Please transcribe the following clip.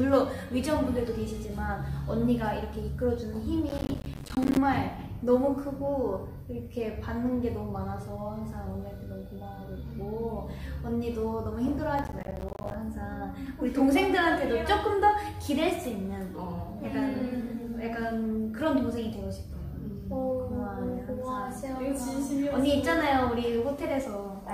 물론 위정분들도 계시지만 언니가 이렇게 이끌어주는 힘이 정말 너무 크고 이렇게 받는 게 너무 많아서 항상 언니한테 너무 고마워하고 언니도 너무 힘들어하지 말고 항상 우리 동생들한테도 조금 더 기댈 수 있는 어. 약간 음. 약간 그런 동생이 되고 싶어요. 음. 음. 어, 고마워요. 고마워요진심이 어, 언니 있잖아요 우리 호텔에서